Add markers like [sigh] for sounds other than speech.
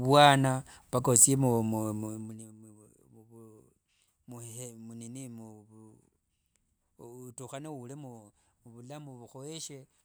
mulwana mpaka otsie [hesitation] otuhana oule muvulamu vuhoyeshe